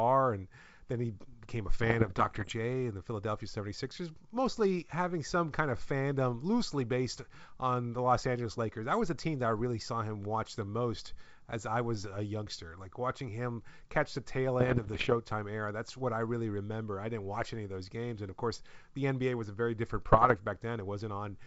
Jabbar, and then he became a fan of Dr. J and the Philadelphia 76ers, mostly having some kind of fandom loosely based on the Los Angeles Lakers. That was the team that I really saw him watch the most as I was a youngster. Like watching him catch the tail end of the Showtime era, that's what I really remember. I didn't watch any of those games. And of course, the NBA was a very different product back then. It wasn't on